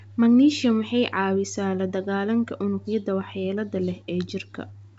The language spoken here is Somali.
Magnesium waxay caawisaa la dagaalanka unugyada waxyeelada leh ee jirka,